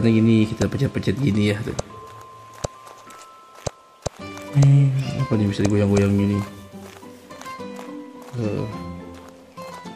jalannya gini kita pencet-pencet gini ya tuh hmm, apa nih bisa digoyang-goyang gini Hmm.